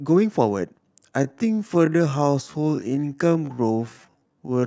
going forward I think further household income growth will